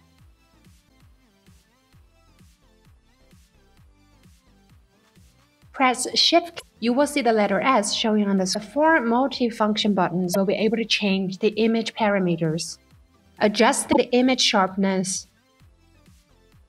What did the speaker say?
Press Shift you will see the letter S showing on the The four multi-function buttons will be able to change the image parameters. Adjusting the image sharpness